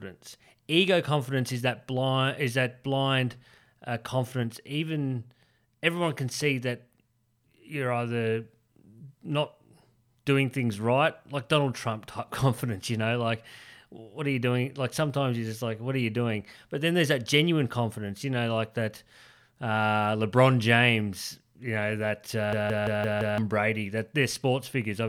confidence. Ego confidence is that blind is that blind uh, confidence. Even everyone can see that you're either not doing things right, like Donald Trump type confidence. You know, like what are you doing? Like sometimes you're just like, what are you doing? But then there's that genuine confidence. You know, like that uh, LeBron James. You know that. Uh, Tom Brady, that they're sports figures,